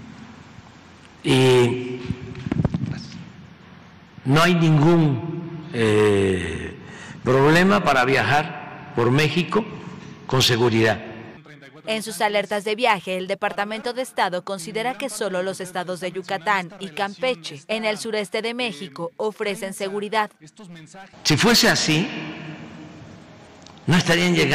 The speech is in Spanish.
Y no hay ningún eh, problema para viajar por México con seguridad en sus alertas de viaje, el Departamento de Estado considera que solo los estados de Yucatán y Campeche, en el sureste de México, ofrecen seguridad. Si fuese así, no estarían